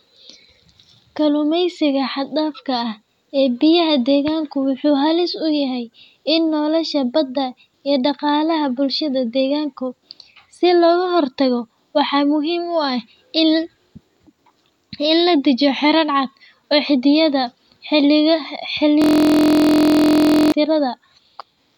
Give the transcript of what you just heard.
Kalluumaysiga xad-dhaafka ah ee biyaha deegaanka wuxuu halis ku yahay nolasha badda iyo dhaqaalaha bulshada deegaanka. Si looga hortago, waxaa muhiim ah in la dejiyo xeerar cad oo xaddidaya xilliyada tirada